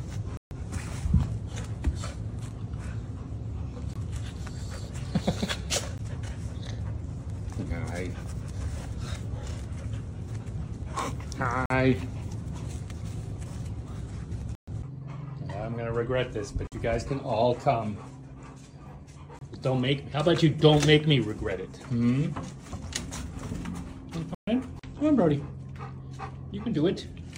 Hi. I'm gonna regret this, but you guys can all come. Don't make. How about you don't make me regret it? Hmm. Come in. Come on, Brody. You can do it.